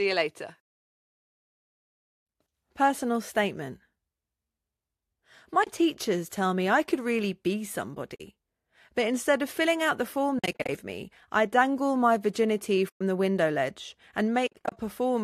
you later. Personal statement. My teachers tell me I could really be somebody, but instead of filling out the form they gave me, I dangle my virginity from the window ledge and make a performance